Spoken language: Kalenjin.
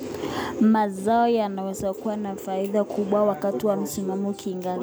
Mazao yanaweza kuwa na faida kubwa wakati wa msimuwa kiangazi